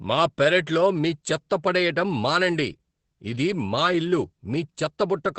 మా పెరట్లో మీ చెత్త పడెయ్యటం మానండి. ఇది మా ఇల్లు, మీ చెత్తబుట్ట